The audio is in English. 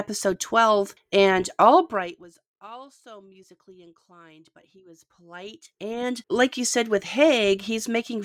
episode 12, and Albright was also musically inclined, but he was polite. And like you said with Haigh, he's making